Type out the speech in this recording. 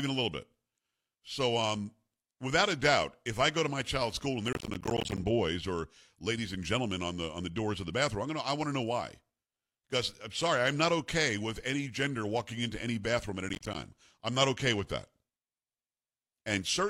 even a little bit. So um, without a doubt, if I go to my child's school and there isn't a girls and boys or ladies and gentlemen on the on the doors of the bathroom, I'm gonna I want to know why. Because I'm sorry, I'm not okay with any gender walking into any bathroom at any time. I'm not okay with that. And